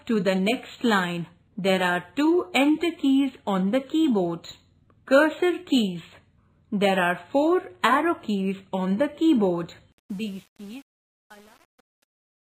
to the next line. There are two enter keys on the keyboard. Cursor keys. There are four arrow keys on the keyboard. These keys allow the cursor